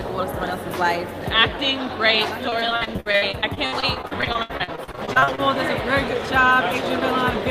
applicable to someone else's life. Acting, great. Storyline, great. I can't wait to bring all my friends. Ja Rule does a very good job. Adrienne Bailon,